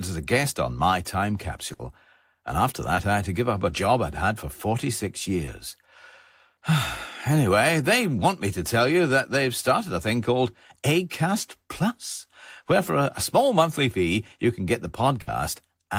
as a guest on My Time Capsule, and after that I had to give up a job I'd had for 46 years. anyway, they want me to tell you that they've started a thing called ACAST Plus, where for a small monthly fee you can get the podcast